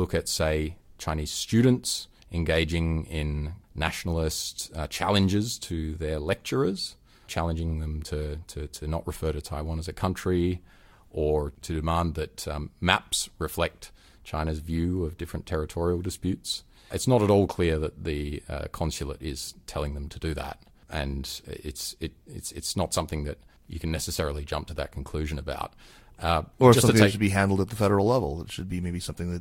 look at, say, Chinese students engaging in nationalist uh, challenges to their lecturers, challenging them to, to, to, not refer to Taiwan as a country or to demand that um, maps reflect China's view of different territorial disputes. It's not at all clear that the uh, consulate is telling them to do that. And it's, it, it's, it's not something that you can necessarily jump to that conclusion about. Uh, or just something that should be handled at the federal level. It should be maybe something